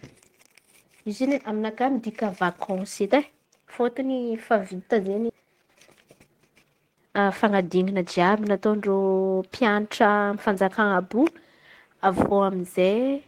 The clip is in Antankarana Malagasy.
Izy io edy aminakà midika vakansy edy e. Fôtony efa vita izen̈y fanadinan̈a jiàby nataon-dreo mpianatra amy fanjakana àby io avy eo amizay